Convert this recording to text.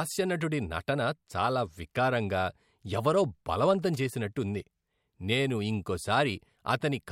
హాస్యనటుడి నటన చాలా వికారంగా, ఎవరో బలవంతం చేసినట్టు ఉంది, నేను ఇంకోసారి అతని